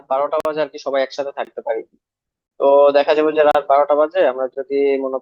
বারোটা বাজে আর কি সবাই একসাথে থাকতে পারি তো দেখা যাবে যে রাত বারোটা বাজে আমরা যদি মনে